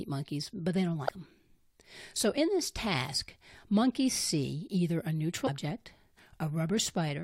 eat monkeys, but they don't like them. So, in this task, monkeys see either a neutral object, a rubber spider,